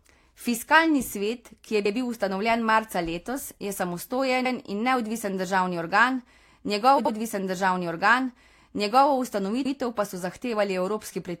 Fiskalni svet, ki je bil ustanovljen marca letos, je samostojen in neodvisen državni organ, njegovo ustanovitev pa so zahtevali evropski